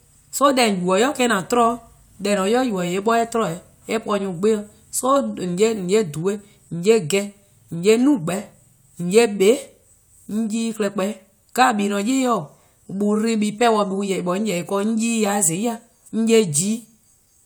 So deh :on yubo-a 'i eh-: :a tmo, deh :on se-a 'i yubo: :yee' 'bor :an tmo-eh eh tmo-dih nyor 'sih. So :on 'ye :dhui', :on 'ye gehn, :on'ye 'nimeh, :on 'ye :bee', 'on 'ye-ih klehkpeh, en :ne 'yli-: on 'dba en 'pehn 'on :yeh ye-ih ya-dih weh :zai'. 'On 'ye ji